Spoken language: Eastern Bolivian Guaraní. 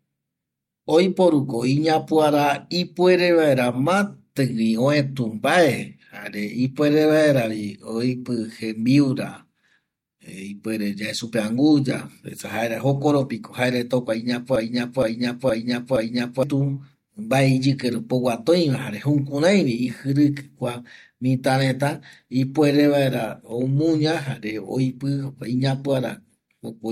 oiporuko iñapuara ipuere vaera matƚgui oëtu mbae jare ipuere vaeravi oipƚ jembiura, ipuere yae supu anguya esa jaera jokoropiko jaereta opa iñapuara oëtu mbae iyƚke rupi mbae oguata oïpa jare jukuraivi ijƚrƚkƚ kua mita reta ipuere vaera omuña jare oipƚ iñapuarako